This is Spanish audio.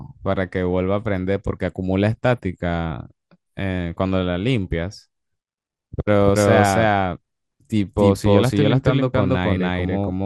para que vuelva a prender porque acumula estática eh, cuando la limpias. Pero, o sea, tipo, si yo la estoy limpiando con aire, ¿cómo,